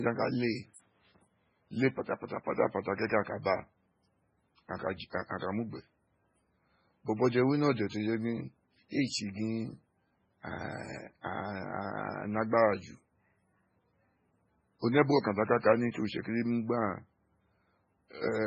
di a ka leo lee pa ta pa ta keke a ka ba a ka mu gbe bo̦bo̦ de wino̦ de to jegin aghaan ni agbara ju oi ne ubo o̦kan ti a ka kaa ni ti oritse ka kpe mu gbi aghaan